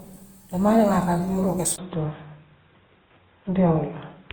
wo maariwoo akaa domoroo ke suutoola nteerool la.